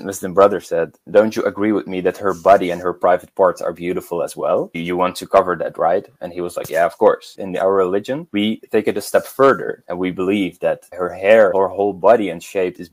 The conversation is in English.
Muslim brother said, Don't you agree with me that her body and her private parts are beautiful as well? You want to cover that, right? And he was like, Yeah, of course. In our religion, we take it a step further and we believe that her hair her whole body and shape is